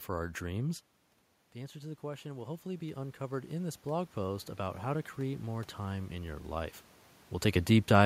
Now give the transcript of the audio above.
for our dreams? The answer to the question will hopefully be uncovered in this blog post about how to create more time in your life. We'll take a deep dive